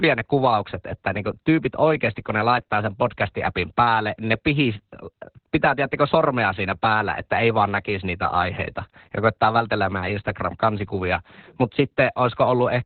hyviä ne kuvaukset, että niinku tyypit oikeasti, kun ne laittaa sen podcast-appin päälle, ne pihis, pitää tiettikö sormea siinä päällä, että ei vaan näkisi niitä aiheita. Ja koittaa vältellä meidän Instagram-kansikuvia. Mutta sitten olisiko ollut